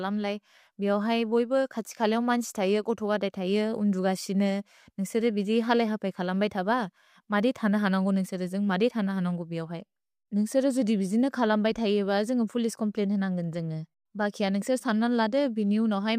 कलम्लै। भिओहै बोइब्ê कत्सिकलेव् मन्छितैê, कोतुगदै तैê, उन्जुग सिन्ê, न्îन्ग्सिर बिदि हलै हपै कलम्बै तब, मदित् हन हनोन्गो न्îन्ग्सिर जुन्ग्, मदित् हन हनोन्गो बिओहै। न्îन्ग्सिर जुदिबिजिन कलम्बै तैêब जुन्ग् फुलिस् कोम्प्लेन्तिन् अन्गिन् जुन्ग्ê। भकिअ न्îन्ग्सिर सनन् लदे बिनि उनोहै